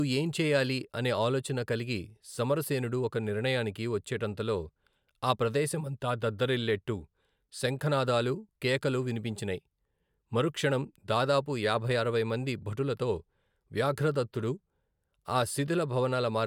ఏం చేయాలి అనే ఆలోచన కలిగి సమరసేనుడు ఒక నిర్ణయానికి వచ్చేటంతలో ఆ ప్రదేశమంతా దద్దరిల్లేట్టు శంఖనాదాలూ కేకలూ వినిపించినై మరుక్షణం దాదాపు యాభై అరవైమంది భటులతో వ్యాఘ్రదత్తుడు ఆ శిథిల భవనాల